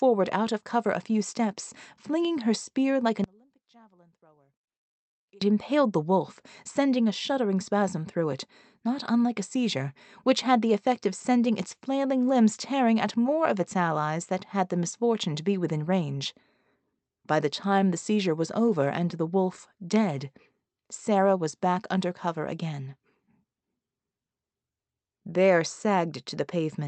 forward out of cover a few steps, flinging her spear like an Olympic javelin thrower. It impaled the wolf, sending a shuddering spasm through it, not unlike a seizure, which had the effect of sending its flailing limbs tearing at more of its allies that had the misfortune to be within range. By the time the seizure was over and the wolf dead, Sarah was back under cover again. Bear sagged to the pavement,